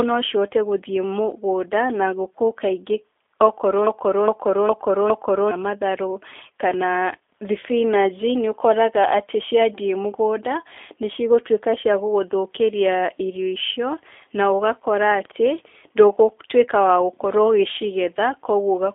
no cihote gũthiĩ mũgũnda, na ngũkũ kaingĩ okorwo matharũ, kana thibinaji, nĩũkoraga atĩ ciathiĩ mũgũnda, nĩcigũtuĩka cia gũgũthũkĩria irio icio, na ũgakora atĩ, ndũgũtuĩka wa gũkorwo ũgĩcigetha koguo